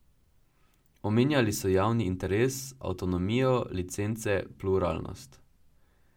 Omenjali so javni interes, avtonomijo, licence, pluralnost.